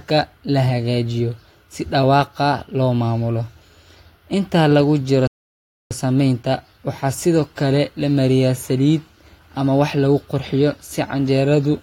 la hagaajiyo si dhawaaqa loo maamulo. Inta lagu jiro sameynta, waxaa sidoo kale la mariyaa saliid ama wax lagu qurxiyo si canjeradu.